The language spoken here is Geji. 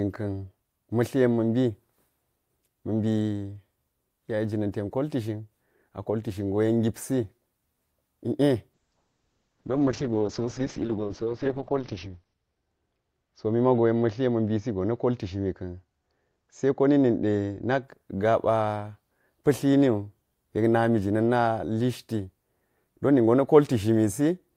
kgu ma̱tli yek ma̱bi, ma̱bi iyaye jini ta kolti zhina kolti zhin ge yek ngip si l'e don ma̱ tligo so sa̱ yis ilgonso seko kolti zhin, so mi mago tli yek ma̱ mbisi go na̱ kolti zhimi ka̱n se ko na̱k nin di nak gaa ƃa pa̱tliniwu yek nami jinin na lishti don ningo na̱ kolti zhimisi